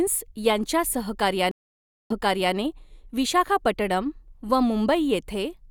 यांच्या सहकार्याने विशाखापटणम व मुंबई येथे